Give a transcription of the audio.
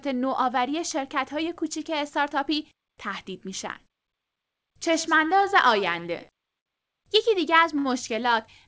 نوآوری شرکت های کوچیک استارتاپی تهدید میشن. چشمانداز آینده یکی دیگه از مشکلات